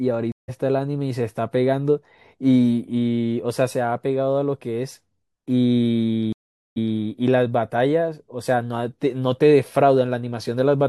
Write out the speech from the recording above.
y ahorita está el anime y se está pegando y, y, o sea, se ha pegado a lo que es y, y las batallas, o sea, no te, no te defraudan, la animación de las